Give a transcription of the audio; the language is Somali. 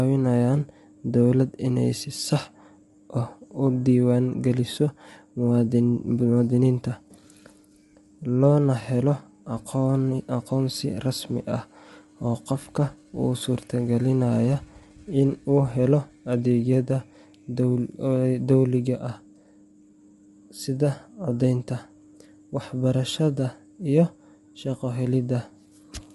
caawinayaan dowladda inay si sax ah u diiwaan geliso muwaadiniinta, loona helo aqoonsi rasmi ah oo qofka u suurtagelinaya in uu helo adeegyada dowliga ah sida codeynta, waxbarashada iyo shaqo helidda.